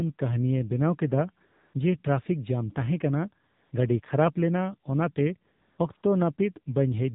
ᱠᱟᱹᱦᱤᱱᱤᱭ ᱵᱮᱱᱟᱣ ᱠᱮᱫᱟ, ᱡᱮ ᱴᱨᱟᱯᱷᱤᱠ ᱡᱟᱢ ᱛᱟᱦᱮᱸ ᱠᱟᱱᱟ ᱾ᱜᱟᱹᱰᱤ ᱠᱷᱟᱨᱟᱯ ᱞᱮᱱᱟ ᱾ᱚᱱᱟ ᱛᱮ ᱚᱠᱛᱚ ᱱᱟᱯᱤᱛ ᱵᱟᱹᱧ ᱦᱮᱡ